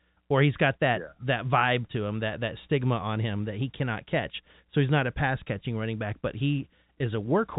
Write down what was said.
or he's got that yeah. that vibe to him, that that stigma on him that he cannot catch. So he's not a pass catching running back, but he is a workhorse